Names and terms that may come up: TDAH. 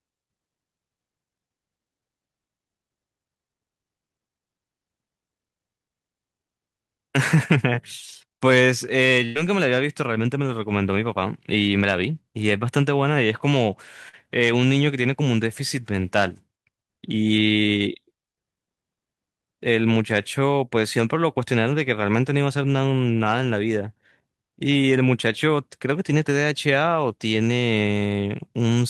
Pues eh, yo nunca me la había visto, realmente me la recomendó mi papá y me la vi. Y es bastante buena y es como eh, un niño que tiene como un déficit mental. Y el muchacho, pues siempre lo cuestionaron de que realmente no iba a hacer na- nada en la vida. Y el muchacho creo que tiene TDAH o tiene un